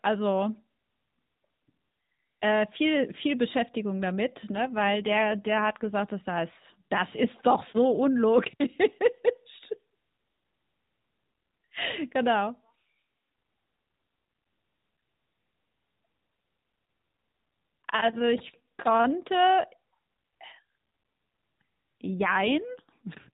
also Äh, viel, viel Beschäftigung damit, ne? Weil der, der hat gesagt, das heißt, das ist doch so unlogisch. Genau. Also ich konnte jein,